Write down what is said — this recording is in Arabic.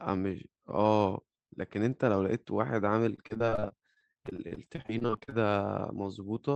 مش اه لكن انت لو لقيت واحد عامل كده ال- الطحينة كده مظبوطة